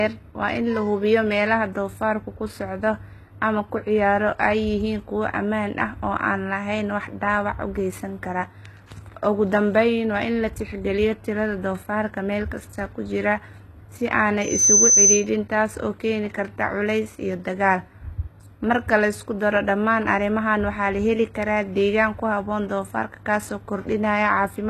waa in la hubiyo in meelaha doofarku ku socdo ama ku ciyaaro ay yihiin kuwo ammaan ah oo aan lahayn wax dhaawac u geysan kara. Ugu dambayn, waa in la tixgeliyo tirada doofarka meel kasta ku jira si aanay isugu cidhiidhin taas oo keeni karta culeys iyo dagaal. Marka la isku daro dhamaan arrimahan, waxaa la heli karaa deegaan ku habboon doofarka kaasoo kordhinaya